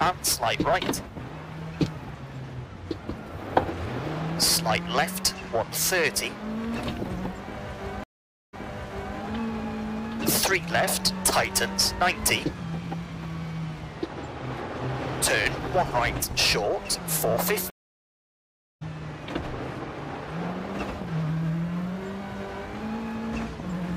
and slight right. Slight left, 130. 3 left, Tightens, 90. Turn one right short, 450.